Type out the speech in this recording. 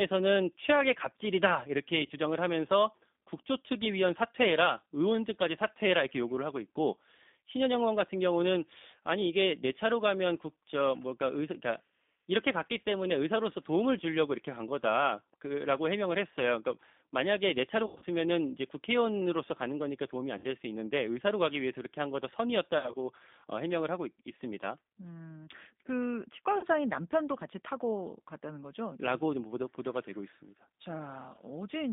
최악의 갑질이다 이렇게 주장을 하면서 국조특위위원 사퇴해라 의원직까지 사퇴해라 이렇게 요구를 하고 있고 신현영 의원 같은 경우는 아니 이게 내 차로 가면 국저 뭘까 의사 그러니까 이렇게 갔기 때문에 의사로서 도움을 주려고 이렇게 간 거다라고 해명을 했어요. 그러니까 만약에 내 차로 갔으면은 이제 국회의원으로서 가는 거니까 도움이 안 될 수 있는데 의사로 가기 위해서 그렇게 한 거다 선의였다라고 어, 해명을 하고 있, 습니다 음, 그 치과 의사인 남편도 같이 타고 갔다는 거죠? 예. 라고 좀 보도, 보도가 되고 있습니다. 자 어제 이제